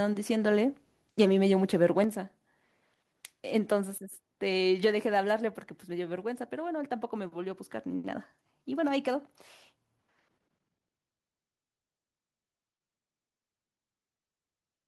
diciéndole, y a mí me dio mucha vergüenza. Entonces, este, yo dejé de hablarle porque pues me dio vergüenza, pero bueno, él tampoco me volvió a buscar ni nada. Y bueno, ahí quedó.